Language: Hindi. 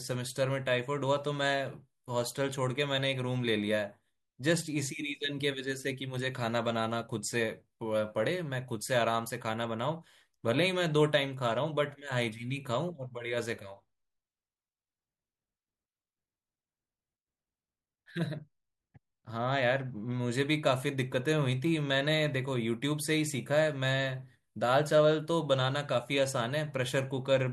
सेमेस्टर में टाइफाइड हुआ तो मैं हॉस्टल छोड़ के मैंने एक रूम ले लिया है जस्ट इसी रीजन के वजह से कि मुझे खाना बनाना खुद से प- पड़े मैं खुद से आराम से खाना बनाऊं भले ही मैं दो टाइम खा रहा हूँ बट मैं हाइजीनिक खाऊं और बढ़िया से खाऊं हाँ यार मुझे भी काफी दिक्कतें हुई थी मैंने देखो यूट्यूब से ही सीखा है मैं दाल चावल तो बनाना काफी आसान है प्रेशर कुकर